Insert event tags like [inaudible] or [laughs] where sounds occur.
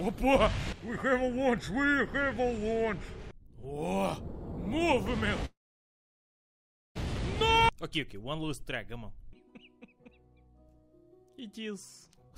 boy, We have a launch! We have a launch! О! Movement! No! Okay, okay, one loose track, come on. [laughs] it is